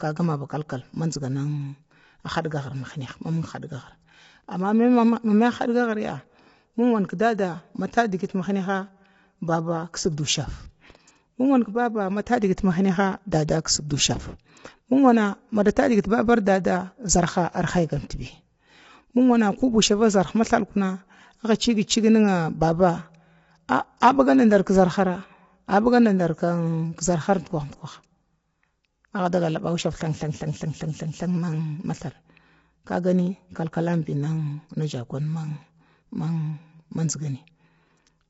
ba kalkal mazinga hadga ghir mahnig, amma mamai hadga ghirya mingwan daada mata digit hinaha baba kisgat dushava, mingwa kidaada matalibig mahniha kisga dughava mingwana mada talbig zəraha arhaygan bi mingwana ko uushava zərha mathina agga a cigit cig nin baba abagadara ki zərhara, agga dagal daba unshav than than than kagani kalkalanbi ajakunin bi